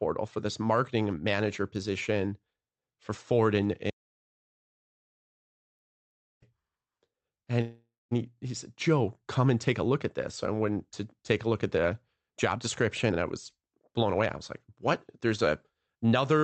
portal for this marketing manager position for Ford in, in And he, he said, Joe, come and take a look at this. So I went to take a look at the job description and I was blown away. I was like, what? There's a, another